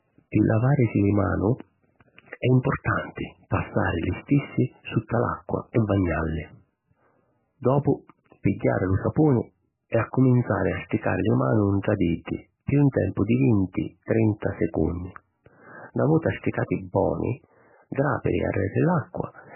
Pi lavàrisi li manu è importanti passari li stissi sutta l’acqua e vagnalli. Dopu, pigghiari lu sapuni e accuminzari a stricari li manu ntra d’iddi pi un tempu di vinti - trenta secunni. Na vota stricati boni, gràpiri arreri l’acqua